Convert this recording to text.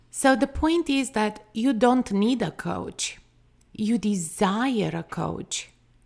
So the point is that you don't need a coach you desire a coach.